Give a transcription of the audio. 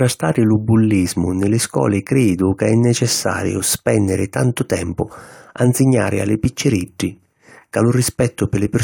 cuntrastari lu bullìsimu nni li scoli cridu ca è necessariu spènniri tantu tempu a nsignari a li picciriddi ca lu rispettu pi li